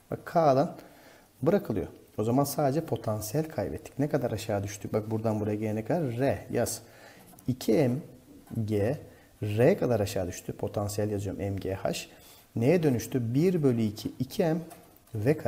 bak K'dan bırakılıyor. O zaman sadece potansiyel kaybettik. Ne kadar aşağı düştük? Bak buradan buraya gelene kadar R yaz. 2m r kadar aşağı düştü. Potansiyel yazıyorum mgh. Neye dönüştü? 1 bölü 2 2m v